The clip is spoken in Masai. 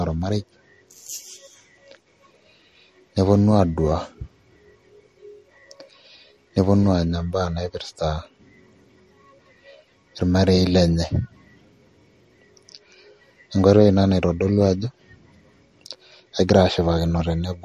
ormarei neponu aaduaa neponu aanya imbaa naipirta irmarei lenye enkoitoi Ina naitodolu ajo kegira aashipakino tenebo.